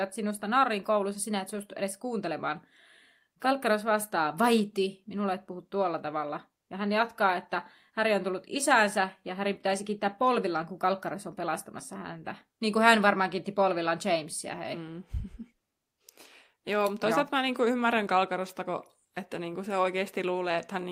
sinusta narrin koulussa, sinä et suostu edes kuuntelemaan. Kalkkaros vastaa, vaiti, minulle et puhu tuolla tavalla. Ja hän jatkaa, että Häri on tullut isänsä ja Häri pitäisi kiittää polvillaan, kun Kalkkaros on pelastamassa häntä. Niin kuin hän varmaan kiitti polvillaan Jamesia, hei. Mm. Joo, mutta toisaalta Joo. mä niinku ymmärrän Kalkarosta, kun, että niinku se oikeasti luulee, että hän